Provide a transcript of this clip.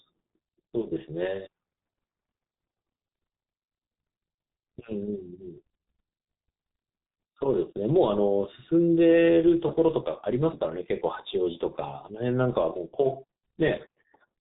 そうですね。うんうんうん、そうですね。もうあの、進んでるところとかありますからね、結構八王子とか、あの辺なんかはもうこう、ね、